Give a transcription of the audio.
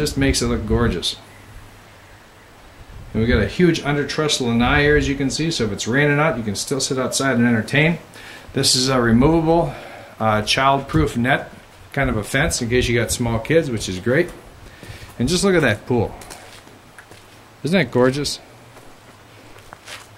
just makes it look gorgeous. And we've got a huge under truss lanai here, as you can see, so if it's raining out, you can still sit outside and entertain. This is a removable uh, child-proof net kind of a fence in case you got small kids, which is great. And just look at that pool. Isn't that gorgeous?